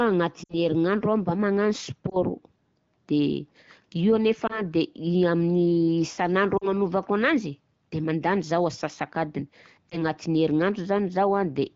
a agnatin'ny herignandro mba magnano spaoro, de io nefa de ny amin'ny isanandro agnanaovako ananzy de mandany zaho ansasakadiny, agnatiny herignandro zany zaho a de